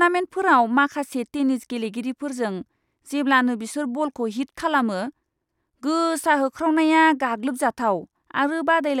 टूर्नामेन्टफोराव माखासे टेनिस गेलेगिरिफोरजों जेब्लानो बिसोर बलखौ हिट खालामो, गोसा होख्रावनाया गाग्लोबजाथाव आरो